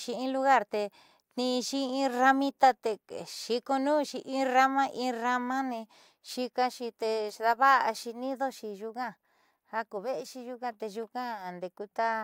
in lugar te tniinxi in ramita tee xiikoonunxi in rama in ramani xiikaxi te daava'axi nidoxi nyuuka ja ku ve'exi nyuuka tee nyuuka ndeeku taa